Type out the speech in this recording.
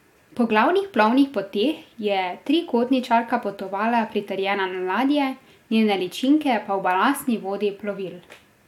Po glavnih plovnih poteh je trikotničarka potovala pritrjena na ladje, njene ličinke pa v balastni vodi plovil.